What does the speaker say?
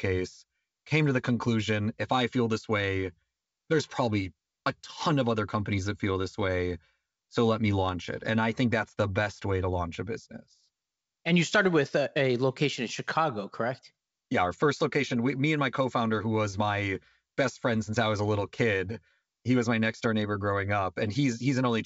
case, came to the conclusion if I feel this way, there's probably a ton of other companies that feel this way. So let me launch it. And I think that's the best way to launch a business. And you started with a, a location in Chicago, correct? Yeah, our first location, we, me and my co founder, who was my best friend since I was a little kid, he was my next door neighbor growing up. And he's, he's an only